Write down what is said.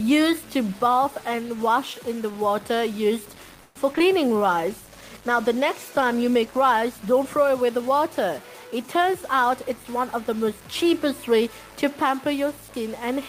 used to bathe and wash in the water used for cleaning rice. Now, the next time you make rice, don't throw away the water. It turns out it's one of the most cheapest way to pamper your skin and